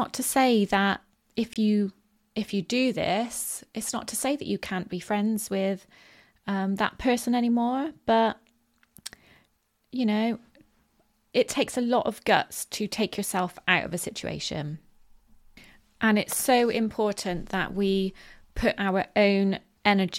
not to say that if you if you do this, it's not to say that you can't be friends with um, that person anymore. But you know, it takes a lot of guts to take yourself out of a situation. And it's so important that we put our own